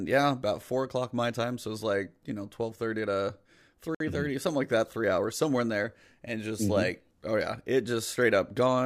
yeah, about four o'clock my time, so it's like you know twelve thirty to three mm-hmm. something like that, three hours somewhere in there, and just mm-hmm. like oh yeah, it just straight up gone,